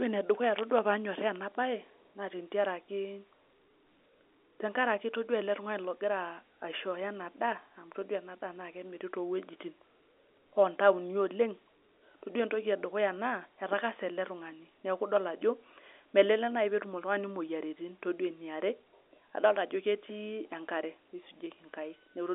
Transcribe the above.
enedukuya, todua panyorraa ena bae naa tenkaraki todua ele tungani ogira aishooyo ena daa todua ena daa naakemiri toowojitin intoaoni oleng'. Todua entoki edukuya naa etakase ele tungani neeku idol ajo melelek naai peetum oltungani imoyiaritin, todua eniare adoolta ajo ketii enkare naisujieki enkaik, neeku